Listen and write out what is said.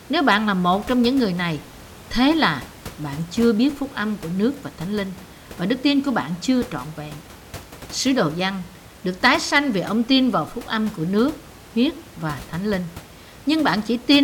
Nếu bạn là một trong những người này, thế là bạn chưa biết phúc âm của nước và thánh linh và đức tin của bạn chưa trọn vẹn. Sứ đồ văn được tái sanh vì ông tin vào phúc âm của nước, huyết và thánh linh. Nhưng bạn chỉ tin